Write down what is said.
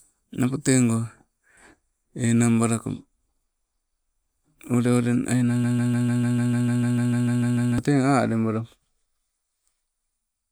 Napo tego enang balako ole oleng enang tee alebala.